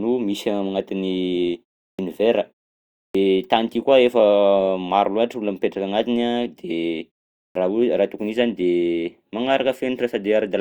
no misy ao agnatign'ny univera, de tany ty koa efa maro loatra olona mipetraka ao agnatiny de raha hoe raha tokony ho izy zany de magnaraka fenitra sady ara-dalàna